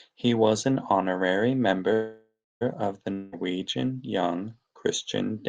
He was an honorary member of the Norwegian Young Christian